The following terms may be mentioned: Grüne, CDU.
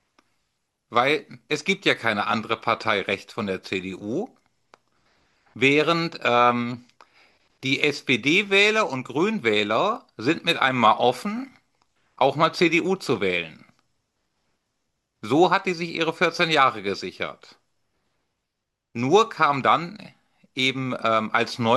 Weil es gibt ja keine andere Partei rechts von der CDU, während ähm, die SPD-Wähler und Grünwähler sind mit einem mal offen, auch mal CDU zu wählen. So hat die sich ihre 14 Jahre gesichert. Nur kam dann eben ähm, als neue